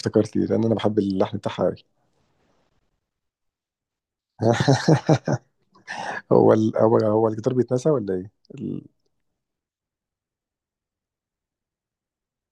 افتكرتي لان انا بحب اللحن بتاعها قوي هو ال... هو هو الجيتار بيتنسى ولا ايه ال...